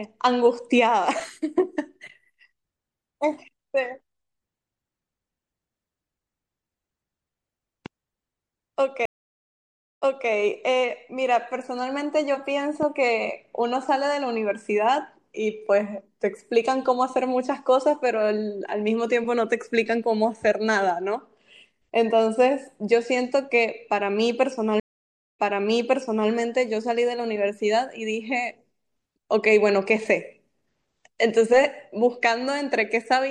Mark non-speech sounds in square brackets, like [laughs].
angustiada. [laughs] Este, ok, eh, mira, personalmente yo pienso que uno sale de la universidad y pues te explican cómo hacer muchas cosas, pero al, al mismo tiempo no te explican cómo hacer nada, ¿no? Entonces, yo siento que para mí personalmente yo salí de la universidad y dije, ok, bueno, ¿qué sé? Entonces, buscando entre qué sabía,